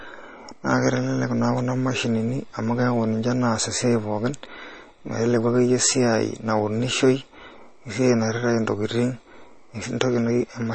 na keitelelek na kunamashinini amu ninche naas esiai pookin meteleku akeyie esiai naunishoi ,esiai nairirae ntokitin ashu